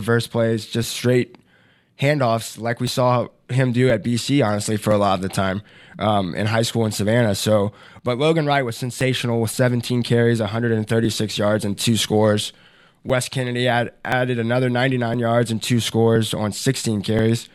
reverse plays, just straight handoffs like we saw him do at BC, honestly, for a lot of the time um, in high school in Savannah. So, but Logan Wright was sensational with 17 carries, 136 yards, and two scores. Wes Kennedy added another 99 yards and two scores on 16 carries.